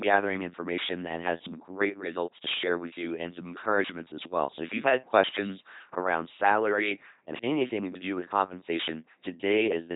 gathering information and has some great results to share with you and some encouragements as well. So if you've had questions around salary and anything to do with compensation, today is the